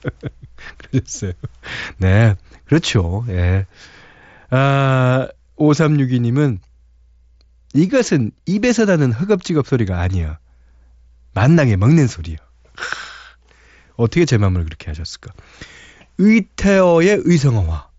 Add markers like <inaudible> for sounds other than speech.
<laughs> 그러셨어요. 네, 그렇죠. 예. 아 5362님은 이것은 입에서 나는 허겁지겁 소리가 아니야. 만나게 먹는 소리야. 어떻게 제 마음을 그렇게 하셨을까? 의태어의 의성어화.